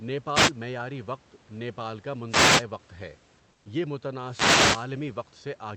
نیپال معیاری وقت نیپال کا منطقۂ وقت ہے یہ متناسق عالمی وقت سے